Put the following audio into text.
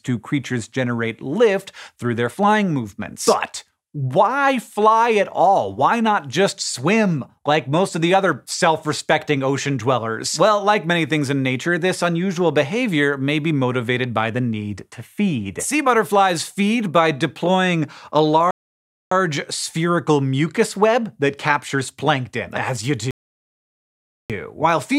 two creatures generate lift through their flying movements. But why fly at all? Why not just swim like most of the other self respecting ocean dwellers? Well, like many things in nature, this unusual behavior may be motivated by the need to feed. Sea butterflies feed by deploying a large spherical mucus web that captures plankton, as you do. While